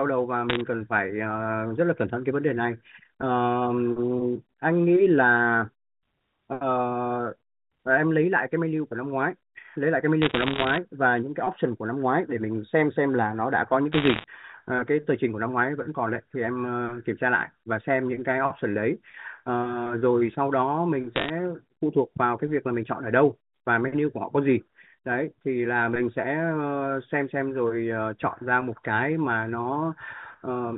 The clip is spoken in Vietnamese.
đầu và mình cần phải ờ, rất là cẩn thận cái vấn đề này Ờ, anh nghĩ là ờ, và em lấy lại cái menu của năm ngoái lấy lại cái menu của năm ngoái và những cái option của năm ngoái để mình xem xem là nó đã có những cái gì à, cái tờ trình của năm ngoái vẫn còn đấy thì em ờ, kiểm tra lại và xem những cái option đấy Ờ, rồi sau đó mình sẽ phụ thuộc vào cái việc là mình chọn ở đâu và menu của họ có gì đấy thì là mình sẽ ờ, xem xem rồi ờ, chọn ra một cái mà nó ờ,